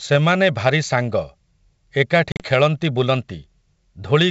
ସେମାନେ ଭାରି ସାଙ୍ଗ, ଏକାଠି ଖେଳନ୍ତି ବୁଲନ୍ତି,